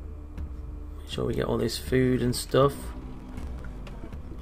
Make sure we get all this food and stuff.